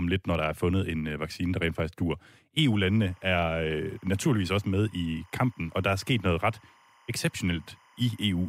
om lidt, når der er fundet en øh, vaccine, der rent faktisk dur. EU-landene er øh, naturligvis også med i kampen, og der er sket noget ret exceptionelt i EU,